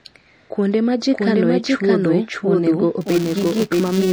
Kuonde ma ji kanoe chuodho onego obed gi gik ma miyo